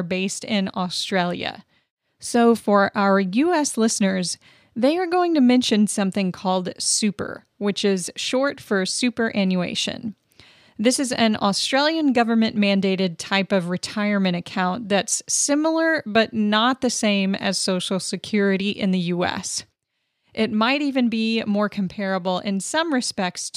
based in Australia. So, for our US listeners, they are going to mention something called super, which is short for superannuation. This is an Australian government mandated type of retirement account that's similar but not the same as Social Security in the US. It might even be more comparable in some respects